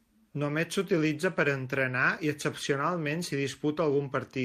Només s'utilitza per a entrenar i excepcionalment s'hi disputa algun partit.